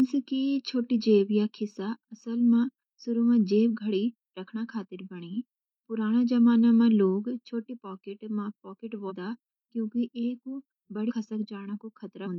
की छोटी जेब या खिसा असल म्यें शुरू म्यें जेब घडी राखणा खातिर बणी। पुराना जमाना म्यें लोग छोटी पॉकेट म्यें पॉकेट राखदा, कुकि ऐ कु बड़ी खसक जाणु खतरा